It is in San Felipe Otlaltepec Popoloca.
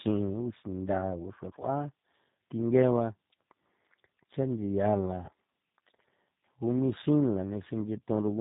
uxinda uxar'ua thinge ba chanchia la ixila nexinchi torugunda